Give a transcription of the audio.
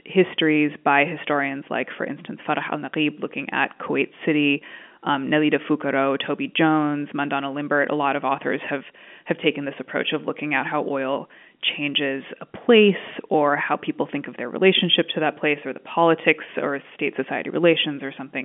histories by historians, like, for instance, Farah al Nakib, looking at Kuwait City, um, Nelida Fuccaro, Toby Jones, Mandana Limbert, a lot of authors have have taken this approach of looking at how oil changes a place or how people think of their relationship to that place or the politics or state society relations or something